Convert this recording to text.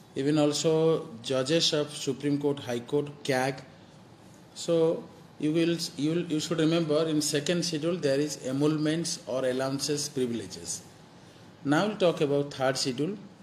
even also judges of Supreme Court, High Court, CAG. So you will you will, you should remember in second schedule there is emoluments or allowances privileges. Now we'll talk about third schedule